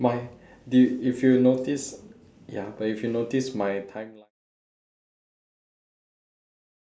my did if you noticed ya but if you noticed my timeline right it's it's I talk a bit